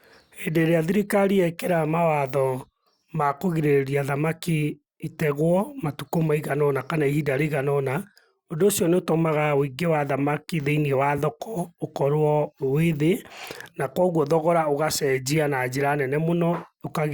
Hĩndĩ ĩrĩa thirikari yekĩra mawatho ma kũgirĩrĩria thamaki itegwo matukũ maigana ũna kana ihinda rĩigana ũna, ũndũ ũcio nĩ ũtũmaga wĩingĩ wa thamakĩ thĩiniĩ wa thoko ũkorwo wĩ thĩ na kogwo thogora ugacenjia na njĩra nene mũno, ũkagĩa